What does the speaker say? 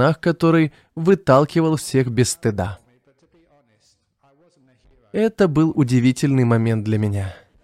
который выталкивал всех без стыда. Это был удивительный момент для меня.